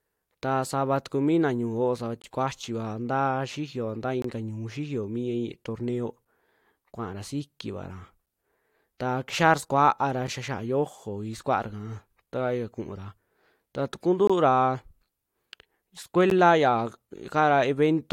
Ta savatuku minaa ñiu'u xoo, sava tie kuachiva ntaa xiyoo ntaa ika ñu'u xiyoo mi torneo, kuaara sikivara, ta kixaara sukuaara xia ya'a xiojoii sukuaara ika ta yaa ku'ura, ta tukuuntu'u ra sucuela ya kara evento